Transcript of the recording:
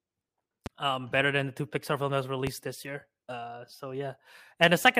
Um, better than the two Pixar films that was released this year. Uh, so yeah. And the second